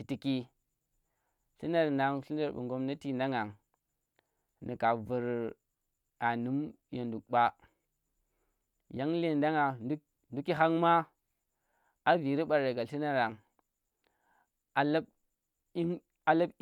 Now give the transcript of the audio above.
tuki llunar nang llunar mbu mbu gomnati nganang nu ka vur aa num ye nduk ɓa yan leengand nduki hang ma a viri bari daga llunar a lab alab